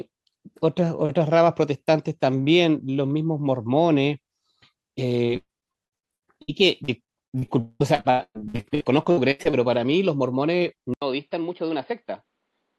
otras, otras ramas protestantes también, los mismos mormones, eh, y que, di- disculpando, o sea, para, des- desconozco tu creencia, pero para mí los mormones no distan mucho de una secta,